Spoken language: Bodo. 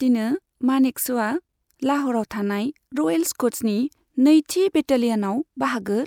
मानेकश'आ लाह'रआव थानाय रयेल स्कट्सनि नैथि बेटालियनआव बाहागो